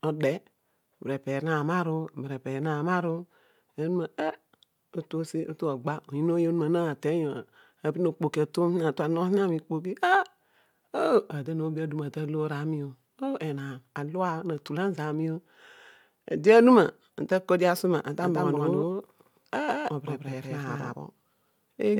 ode obberepeer, na mar ok ah, otu osi otu ogba omo ohbo oh adun oubi aduma ta toor ani oh enaan alua, ana atalan zami on cele aderma ma, ana eh ana ta laadi asur la mughon, obho obinerepeer nabha, eghe